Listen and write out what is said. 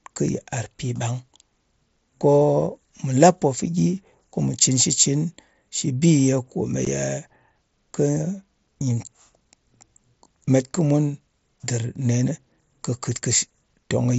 kɨ yɨ̀ar pìɓang, ko mu la pò fɨgyi, ko mù cɨn shɨtcɨn fɨgyi shɨ bi ye kòmèye kɨ met kɨ mun dɨr nenɨ kɨt-kɨt kɨ tòng kɨ